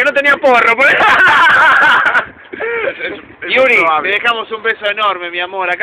no tenía porro. Pues. Yuri, te dejamos un beso enorme, mi amor, acá